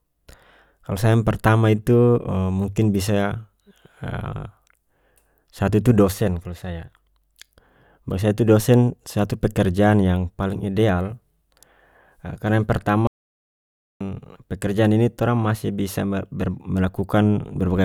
kalu saya yang pertama itu mungkin bisa satu itu dosen kalu saya bagi saya itu dosen suatu pekerjaan yang paling ideal karena yang pertama dengan pekerjaan ini torang masih bisa me ber-melakukan berbagai